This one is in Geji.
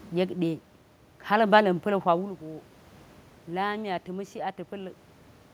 yek ɗe hal mbala̱n pa̱l hwa wul go lami ata̱ ma̱shi ata̱m pa̱l